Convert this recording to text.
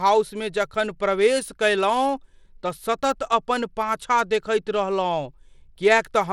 लाइटहाउसमे जखन प्रवेश कयलहुँ, तँ सतत अपन पाछाँ देखैत रहलहुँ किएक तँ